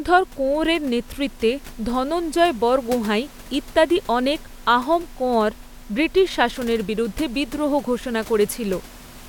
গোমধর কোঁয়রের নেতৃত্বে ধনঞ্জয় বরগোহাঁই ইত্যাদি অনেক আহোম কোঁয়র ব্রিটিশ শাসনের বিরুদ্ধে বিদ্রোহ ঘোষণা করেছিল।